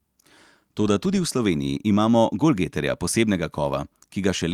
Toda tudi v Sloveniji imamo golgeterja posebnega kova, ki ga še